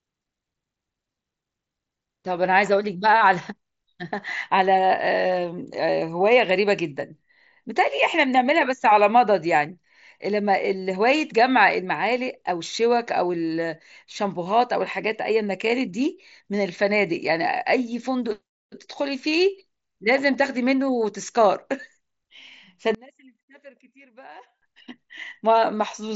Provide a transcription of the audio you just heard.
طب انا عايزة اقول لك بقى على على آه، آه، هواية غريبة جدا متهيألي احنا بنعملها بس على مضض يعني لما الهواية جمع المعالق أو الشوك أو الشامبوهات أو الحاجات أيا ما كانت دي من الفنادق يعني أي فندق تدخلي فيه لازم تاخدي منه تذكار فالناس اللي بتسافر كتير بقى ما- محظوظين